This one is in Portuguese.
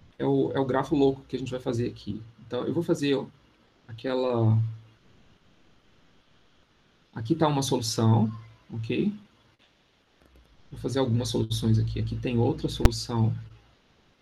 é o, é o grafo louco que a gente vai fazer aqui. Então, eu vou fazer aquela. Aqui está uma solução, ok? Vou fazer algumas soluções aqui. Aqui tem outra solução.